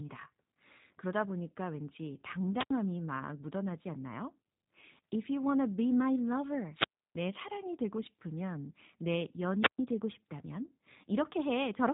그러다 보니까 왠지 당당함이 막 묻어나지 않나요? If you wanna be my lover. 내 사랑이 되고 싶으면, 내 연인이 되고 싶다면, 이렇게 해, 저렇게